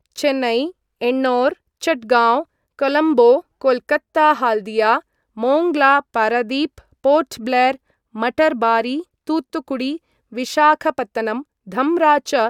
चेन्नै, एण्णओर्, चटगाव्ँ, कोलंबो, कोल्कत्ता हाल्दिया, मोङ्ग्ला, पारादीप, पोर्ट् ब्लेर्, मटरबारी, तूतुकुडी, विशाखपत्तनम्, धम्रा च